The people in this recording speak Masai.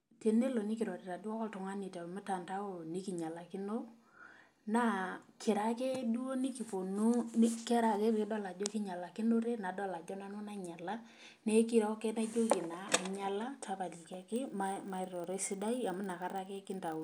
Tenelo duo nikirorita oltungani temtandao nikinyalakino naakiro duko ake ,ore pee kidol ajo kinyalakinote nadol ajo nanu nainyala naa ekiro nake najoki nanu nainyala tapalikiaki mairoro esidai amu inakata ake kintau